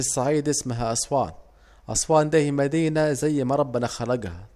الصعيد اسمها أصوان، أصوان ديه مدينة زي ما ربنا خلجها